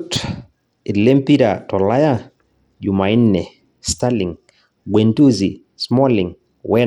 lempira tolaya jumanne: Sterling, Guendouzi, Smalling,